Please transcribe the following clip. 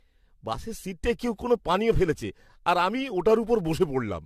বাাসের সিটটায় কেউ কোনও পানীয় ফেলেছে, আর আমি ওটার ওপর বসে পড়লাম।